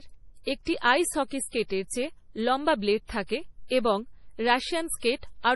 একটি ice hockey স্কেটের চেয়ে লম্বা ব্লেড থাকে এবং 'রাশিয়ান স্কেট' আরও